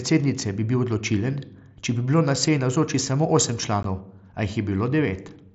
predsednice bi bil odločilen, če bi bilo na seji navzočih samo osem članov, a jih je bilo devet.